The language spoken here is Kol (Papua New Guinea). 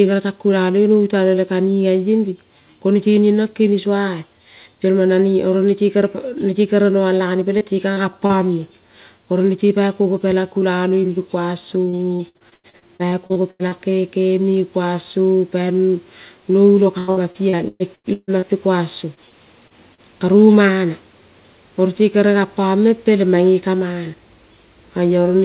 kere tang kulaloi novutalo le kanigaimbe ko nete nendrong kelisua piel mang na ni oro nete kere, nete kere noal ane pelenga te ka kang pang meng oro nete pai kuogo pela kulaloi mbe kuang song ing pai kuogo pela kekeme kuang song paine no gunaka oma pial le lemampe kuang song. Karou mana oro te gere kang pang meng peleng mange ka mana oia oro